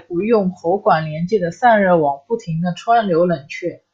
部用喉管连接的散热网不停地穿流冷却。